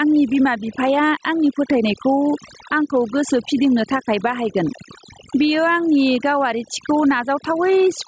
आंनि बिमा बिफाया आंनि फोथायनायखौ आंखौ गोसो फिदिंनो थाखाय बाहायगोन। बेयो आंनि गावारिथिखौ नाजावथावै